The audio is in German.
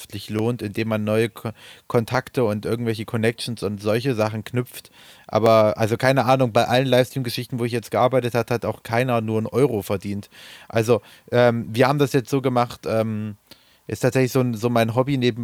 lohnt, indem man neue Ko Kontakte und irgendwelche Connections und solche Sachen knüpft. Aber also keine Ahnung, bei allen Livestream-Geschichten, wo ich jetzt gearbeitet habe, hat auch keiner nur einen Euro verdient. Also ähm, wir haben das jetzt so gemacht, ähm, ist tatsächlich so, so mein Hobby nebenbei